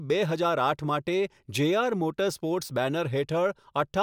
બે હજાર આઠ માટે જેઆર મોટરસ્પોર્ટ્સ બેનર હેઠળ